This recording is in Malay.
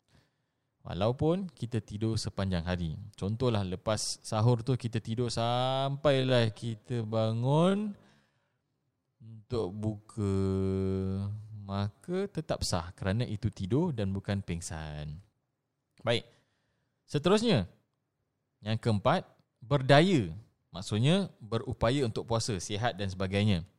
walaupun kita tidur sepanjang hari. Contohlah lepas sahur tu kita tidur sampailah kita bangun untuk buka, maka tetap sah kerana itu tidur dan bukan pingsan. Baik. Seterusnya, yang keempat, berdaya. Maksudnya berupaya untuk puasa, sihat dan sebagainya.